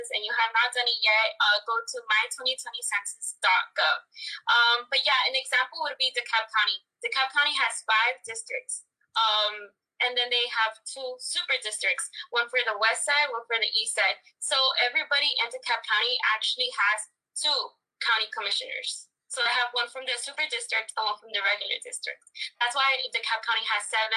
and you have not done it yet, uh, go to my2020census.gov. Um, but yeah, an example would be DeKalb County. DeKalb County has five districts. Um, and then they have two super districts, one for the west side, one for the east side. So everybody in DeKalb County actually has two county commissioners. So I have one from the super district and one from the regular district. That's why DeKalb County has seven